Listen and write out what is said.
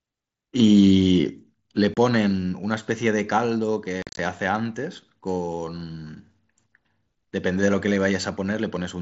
Y le ponen una especie de caldo que se hace antes con... Depende de lo que le vayas a poner, le pones un